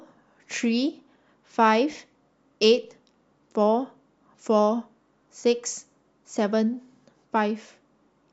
three five eight four four six seven five